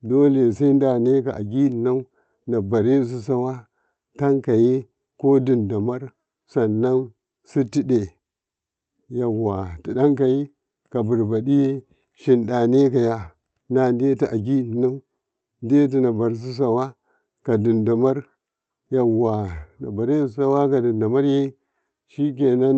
do lesuma damaka ajino menabarasuwa takaye ko didamarye sanan sutabe yawa takaye ka bibaɗiye shiɗanekaye naduto'ajino deto ibarasuwa didamarye yawa nabarasu saw ko didamarye shikenan